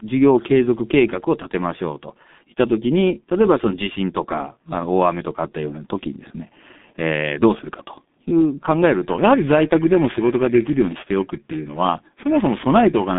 事業継続計画を立てましょうと言った時に例えばその地震とかあの大雨とかあったような時にですね、えー、どうするかという考えると、やはり在宅でも仕事ができるようにしておくっていうのは、そもそも備えておか